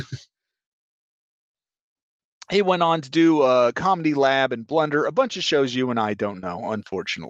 he went on to do uh, Comedy Lab and Blunder, a bunch of shows you and I don't know, unfortunately,